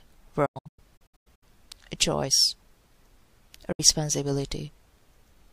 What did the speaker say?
wrong, a choice, a responsibility,